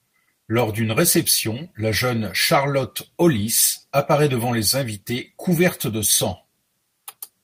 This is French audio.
Lors d'une réception, la jeune Charlotte Hollis apparaît devant les invités couverte de sang.